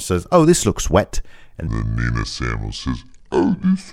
and says, Oh, this looks wet. And then Nina Samuels says, Oh, this